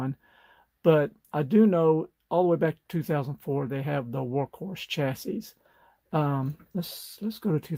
but I do know all the way back to 2004 they have the Workhorse chassis. Um, let's let's go to